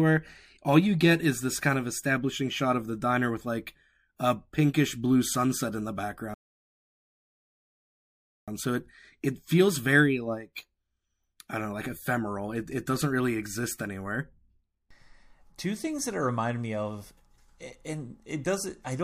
anywhere. All you get is this kind of establishing shot of the diner with like a pinkish blue sunset in the background. So it it feels very like I don't know, like ephemeral. It it doesn't really exist anywhere. Two things that it reminded me of, and it doesn't. I